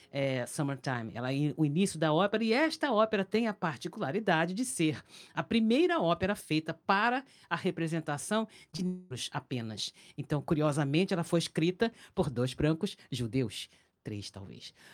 é, Summertime. Ela é o início da ópera, e esta ópera tem a particularidade de ser a primeira ópera feita para a representação de negros apenas. Então, curiosamente, ela foi escrita por dois brancos judeus três, talvez.